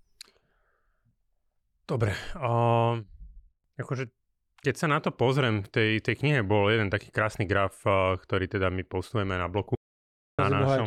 Dobre. Uh, akože keď sa na to pozriem, v tej, tej knihe bol jeden taký krásny graf, uh, ktorý teda my postujeme na bloku. Zobrazíme na našom, ho aj